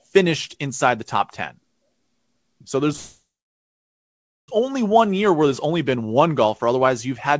finished inside the top 10. So there's only one year where there's only been one golfer. Otherwise, you've had